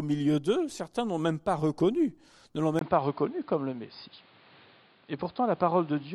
milieu d'eux, certains n'ont même pas reconnu, ne l'ont même pas reconnu comme le Messie. Et pourtant, la parole de Dieu